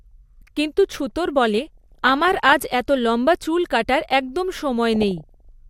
কিন্তু ছুতোর বলে, আমার আজ এত লম্বা চুল কাটার একদম সময় নেই!